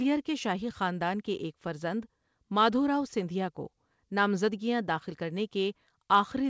کے شاہی خاندان کے ایک فرزند مادھَوراؤ سِندھیا کو نامزدگیاں داخل کرنے کے آخری